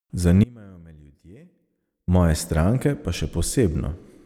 Zanimajo moje stranke pa še posebno.